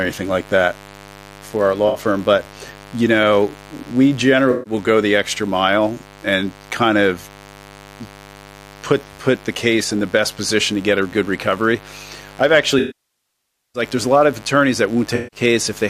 anything like that for our law firm, but, you know, we generally will go the extra mile and kind of put put the case in the best position to get a good recovery. I've actually like there's a lot of attorneys that won't take case if they